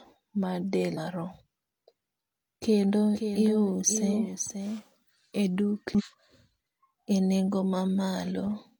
ma del dwaro, kendo iuse e dukniwa e nengo mamalo,